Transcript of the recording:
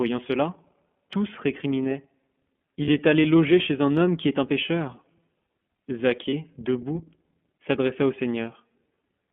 Voyant cela, tous récriminaient. Il est allé loger chez un homme qui est un pécheur. Zachée, debout, s'adressa au Seigneur.